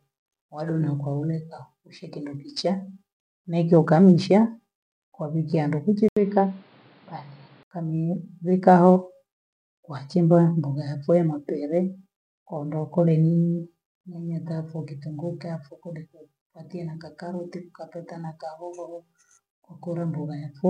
wa dona kwaunepa hushi kindokichaa, na ikiwa kanu chaa kwa viki hando vikivika basi kamiye vikaho, wachimbua mboga ya vyee na telee, kondoo kule nini nyanya tafu kitunguu tafu kuleku nipatie na kakaroti, kapata na kahoho kwa kweli mboga yafoo